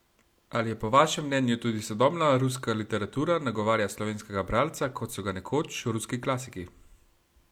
Ali je po vašem mnenju tudi sodobna ruska literatura nagovarja slovenskega bralca, kot so ga nekoč ruski klasiki?